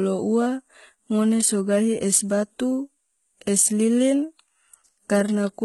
Bolo ua, ngone so gahi es batu es lilin. Karna